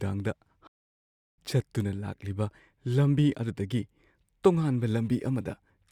ꯅꯨꯃꯤꯗꯥꯡꯗ ꯆꯠꯇꯨꯅ ꯂꯥꯛꯂꯤꯕ ꯂꯝꯕꯤ ꯑꯗꯨꯗꯒꯤ ꯇꯣꯉꯥꯟꯕ ꯂꯝꯕꯤ ꯑꯃꯗ